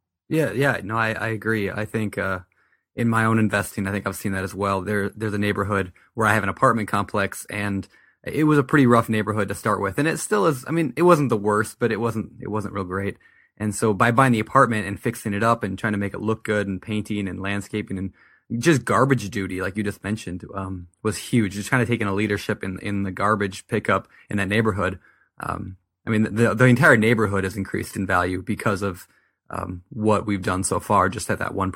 Yeah, yeah. No, I, I agree. I think uh, in my own investing, I think I've seen that as well. There, there's a neighborhood where I have an apartment complex, and it was a pretty rough neighborhood to start with, and it still is. I mean, it wasn't the worst, but it wasn't it wasn't real great. And so by buying the apartment and fixing it up and trying to make it look good and painting and landscaping and just garbage duty, like you just mentioned, um, was huge. Just kind of taking a leadership in in the garbage pickup in that neighborhood. Um, I mean, the the entire neighborhood has increased in value because of um, what we've done so far, just at that one